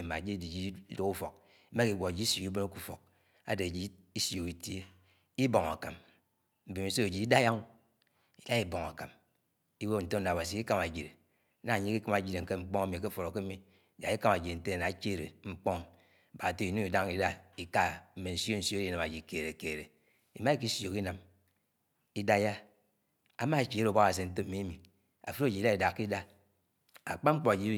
ima ajid idúk úfọk. Ima ikigúo ájid isiok ibónó kú-úfọk adé ajid isiok itie ìbong ákãm, mbemiso ájid idáiyá ila ibong ákam ìwóntóom aná Awasi ìkámá jilé ñañga anye ákikáma jile ke mkpóng emi ákéfúlodémi yak ìkámá jile ntélé jak áchide mkpong mánáfódé ianãng idáñgaida ika mme ñsionsio éanám ájid kélé kélé imakésiok inám ìdaiyá ama achiele ubakusen ñfóomími àfúló àjid éláidákúdá